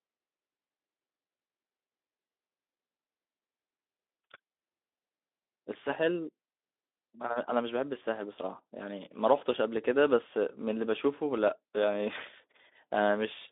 الساحل انا انا مش بحب الساحل بصراحه يعني ما روحتش قبل كده بس من اللي بشوفه لا يعني انا مش